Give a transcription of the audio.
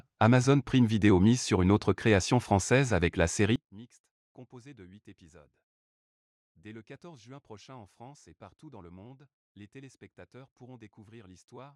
Amazon Prime Video mise sur une autre création française avec la série Mixte, composée de huit épisodes. Dès le 14 juin prochain en France et partout dans le monde, les téléspectateurs pourront découvrir l'histoire